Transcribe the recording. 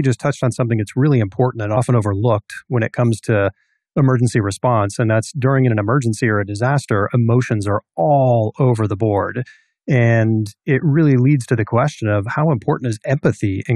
just touched on something that's really important and often overlooked when it comes to emergency response, and that's during an emergency or a disaster, emotions are all over the board. And it really leads to the question of how important is empathy in